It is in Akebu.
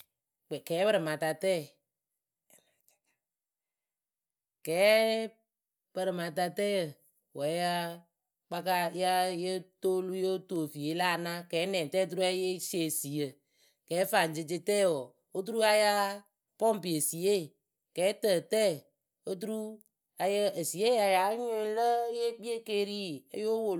kɛɛpɩrɩmatatǝyǝ kɛɛ pǝrɩmatatǝyǝ wǝ́ yáa. kpaka yáa yóo toolu yóo tu efiie la anaa kɛɛnɛŋtǝ oturu a yée sie esiyǝ kɛɛfaŋceŋceŋtǝyǝ wǝǝ oturu a yáa pɔŋpɩ esiye kɛɛtǝtǝɛ oturu a yǝǝ esiye ya yáa nyɩŋ lǝ a ye kpii ekeeri yóo wo